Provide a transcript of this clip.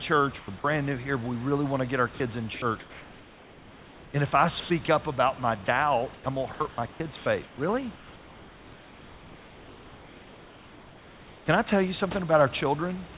church. We're brand new here, but we really want to get our kids in church. And if I speak up about my doubt, I'm going to hurt my kids' faith. Really? Can I tell you something about our children?